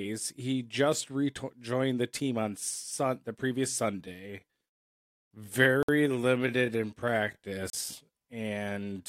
days. He just rejoined the team on sun the previous Sunday. Very limited in practice, and